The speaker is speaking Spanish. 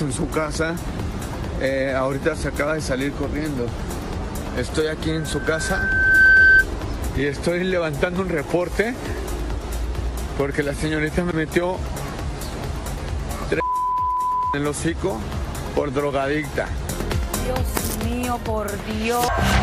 en su casa. Eh, ahorita se acaba de salir corriendo. Estoy aquí en su casa y estoy levantando un reporte porque la señorita me metió tres en el hocico por drogadicta. Dios mío, por Dios.